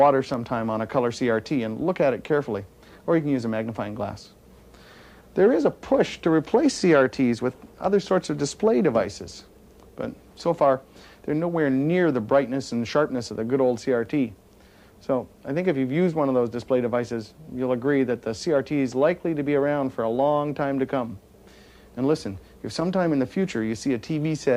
water sometime on a color CRT and look at it carefully, or you can use a magnifying glass. There is a push to replace CRTs with other sorts of display devices, but so far, they're nowhere near the brightness and sharpness of the good old CRT. So I think if you've used one of those display devices, you'll agree that the CRT is likely to be around for a long time to come. And listen, if sometime in the future you see a TV set